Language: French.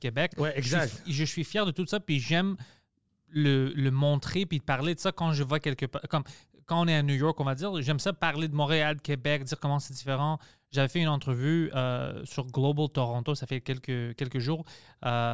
Québec. Ouais, exact. Je suis, fier de tout ça, puis j'aime le, le, montrer, puis parler de ça quand je vois quelque part. Comme, quand on est à New York, on va dire, j'aime ça parler de Montréal, de Québec, dire comment c'est différent. J'avais fait une entrevue euh, sur Global Toronto, ça fait quelques, quelques jours. Euh,